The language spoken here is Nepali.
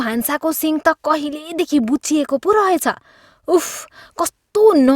भान्साको सिङ्क त कहिलेदेखि बुच्चिएको पो रहेछ। उफ्! कस्तो